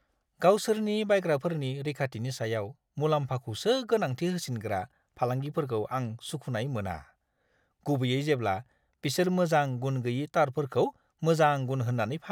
गावसोरनि बायग्राफोरनि रैखाथिनि सायाव मुलाम्फाखौसो गोनांथि होसिनग्रा फालांगिफोरखौ आं सुखुनाय मोना, गुबैयै जेब्ला बिसोर मोजां गुन-गोयि तारफोरखौ मोजां गुन होन्नानै